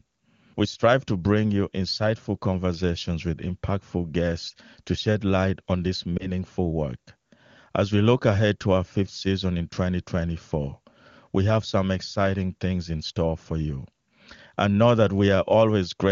We strive to bring you insightful conversations with impactful guests to shed light on this meaningful work. As we look ahead to our fifth season in 2024, we have some exciting things in store for you and know that we are always